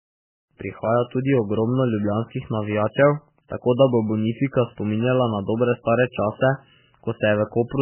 Prihaja tudi ogromno ljubljanskih navijačev, tako da bo Bonifika spominjala na dobre stare čase, ko se je v Kopru